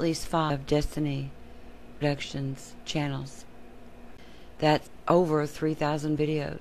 least five of Desteni Productions channels. That's over 3,000 videos,